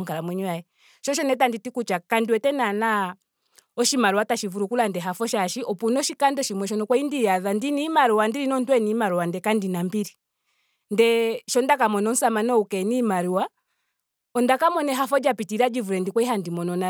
monkalamwenyo ye. Sho osho nee tandi ti kandi wete naana oshimaliwa tashi vulu oku landa ehafo shaashi opena oshikando shimwe shoka kwali ndiyadha ndina iimaliwa ndili nomuntu ena iimaliwa ndele kandina ombili. ndele sho ndaka mona omusamane ngu keena iimaliwa onda ka mona ehafo lya piitilila li vule ndi kwali handi mono nale.